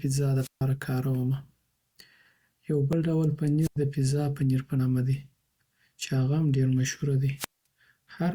پیزا دپاره کاروم. یو بل ډول پنیر د پیزا پنیر په نامه دی چی هغه هم ډیر مشهوره دی. هر